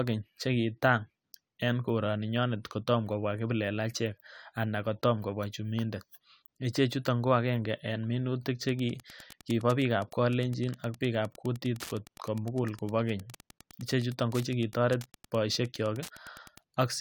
keny chekitai en koroni nyone kotomo kobwa kiplelechek anan kotomo kobwa chumitet, ichechutok ko agange en minutik chekibo bik ab kolenjin ak bik ab kutitt komugul kobo keny. Ichechutok ko chekitoret boishek kyok kii ak